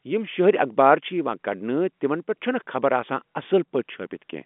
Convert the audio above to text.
یِم شٔہرٔۍ اَخبار چھِ یِوان کَڑنہٕ تِمن پٮ۪ٹھ چھنہٕ خبر آسان اَصٕل پٲٹھۍ چھٲپتھ کٮ۪نٛہہ